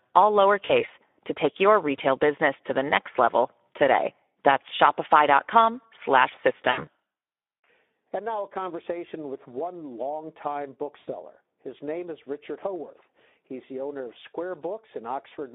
all lowercase, to take your retail business to the next level today. That's shopify.com slash system. And now a conversation with one longtime bookseller. His name is Richard Howorth. He's the owner of Square Books in Oxford,